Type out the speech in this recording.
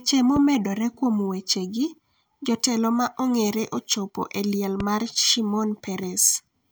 Weche momedore kuom wechegi. Jotelo ma ong’ere ochiopo e liel mar Shimon Peres